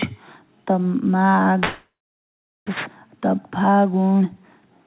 बाद फ़रावारी टेटके बाद मार्च टटके बाद अप्रेल, मई,